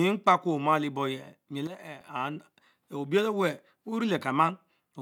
miekpakne omale boryeh kama mud ehe, obiele oweh